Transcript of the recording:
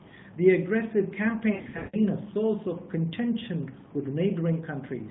the aggressive campaign has been a source of contention with neighbouring countries